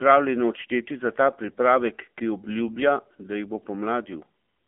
pripravljeni odšteti za pripravek, ki obljublja, da jih bo pomladil?